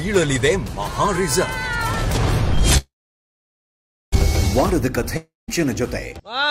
ಬೀಳಲಿದೆ ಮಹಾ ವಾರದ ಕಥೆ ಕಿಚ್ಚನ ಜೊತೆ